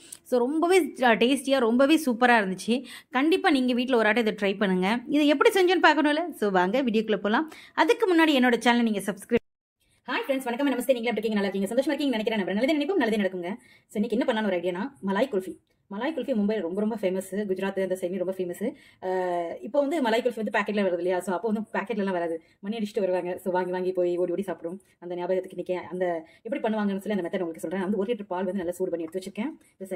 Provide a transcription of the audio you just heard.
so ரொம்பவே டேஸ்டியாக ரொம்பவே சூப்பராக இருந்துச்சு கண்டிப்பாக நீங்கள் வீட்டில் ஒரு ஆட்டை இதை ட்ரை பண்ணுங்கள் இதை எப்படி செஞ்சோன்னு பார்க்கணும்ல ஸோ வாங்க வீடியோக்குள்ளே போகலாம் அதுக்கு முன்னாடி என்னோடய சேனலை நீங்கள் சப்ஸ்கிரைப் ஹாய் ஃப்ரெண்ட்ஸ் வணக்கம் நமஸ்தே நீங்களா இருக்கீங்க நல்லா இருக்கீங்க சந்தோஷமா இருக்கீங்க நினைக்கிறேன் நல்லதே நினைப்போம் நல்லது நடக்குங்க ஸோ இன்னைக்கு என்ன பண்ணான்னு ஒரு ஐடியா மலாய் குல்ஃபி மலாய் குல்ஃபி மும்பை ரொம்ப ரொம்ப ஃபேமஸ் குஜராத் அந்த சைடு ரொம்ப ஃபேமஸ் இப்போ வந்து மலாய் குல்ஃபி வந்து பேக்கெட்டில் வருது இல்லையா ஸோ அப்போ வந்து பேக்கெட்லலாம் வராது மணி அடிச்சுட்டு வருவாங்க ஸோ வாங்கி வாங்கி போய் ஓடி ஓடி சாப்பிடும் அந்த ஞாபகத்துக்கு நிற்க அந்த எப்படி பண்ணுவாங்கன்னு சொல்லி அந்த மெத்தட் உங்களுக்கு சொல்கிறேன் வந்து ஒரு லிட்டர் பால் வந்து நல்லா சூடு பண்ணி எடுத்து வச்சிருக்கேன் இந்த